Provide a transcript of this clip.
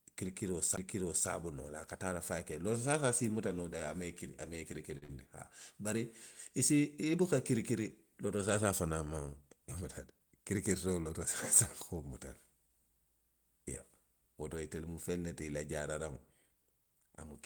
kirikiroo saabu noo le. A ka taa le fo a ye ke. lootoo saasaa se i muta noo le, a maŋ i, a maŋ i kirikirindi, haa. Bari, i si, i buka kirikiri. lootoo saasaa fanaŋ maŋ i muta de. Kirikiritoo lootoo saasaa ka wo muta le. Iyoo, wo to itelu mu feŋ ne ti, i la jaararaŋo, a mu